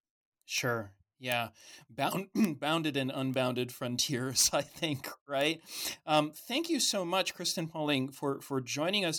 Sure. Yeah, Bound, bounded and unbounded frontiers, I think. Right. Um, thank you so much, Kristen Pauling, for for joining us.